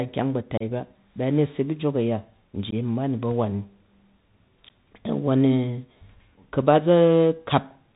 ya nkyang batai ba, bayanet se bu jok aya yi ami ba nu ba wan ni, awwon, ku ba ʒa kap